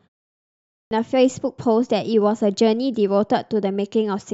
he a Facebook post that it was a journey devoted to the making of